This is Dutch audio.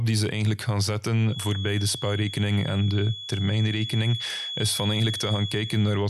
die ze eigenlijk gaan zetten voorbij de spaarrekening en de termijnrekening, is van eigenlijk te gaan kijken naar wat